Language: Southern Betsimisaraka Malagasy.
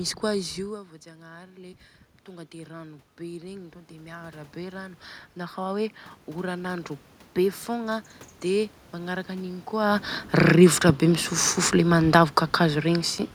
misy kôa izy Io voajagnahary de tonga de rano be regny de miakatra be rano, na kôa hoe oranandro be fogna de magnaraka anigny kôa rivotra be mifofofofo le mandavo kakazo regny sy.